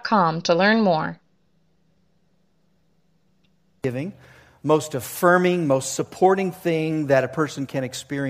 to learn more. Giving, most affirming, most supporting thing that a person can experience.